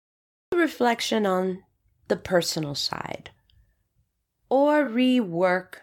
reflection on the personal side. Ori work